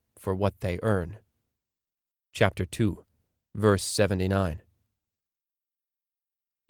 for what they earn. Chapter 2, verse 79.